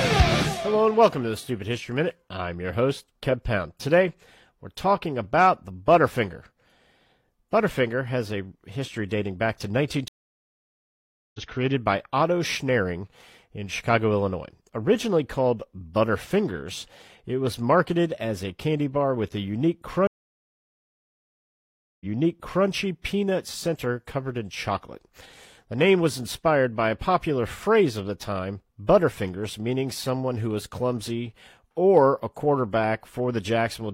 welcome to the Stupid History Minute. I'm your host, Keb Pound. Today, we're talking about the Butterfinger. Butterfinger has a history dating back to 1923 created by Otto Schnering in Chicago, Illinois. Originally called Butterfingers, it was marketed as a candy bar with a unique crunchy peanut center covered in chocolate. The name was inspired by a popular phrase of the time, Butterfingers, meaning someone who was clumsy or a quarterback for the Jacksonville